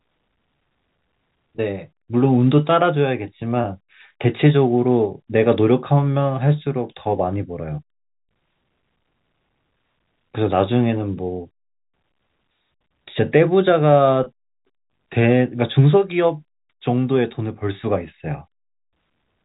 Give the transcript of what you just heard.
네, 물론 운도 따라줘야겠지만 대체적으로 내가 노력하면 할수록 더 많이 벌어요. 그래서 나중에는 뭐 진짜 떼부자가 돼, 그러니까 중소기업 정도의 돈을 벌 수가 있어요.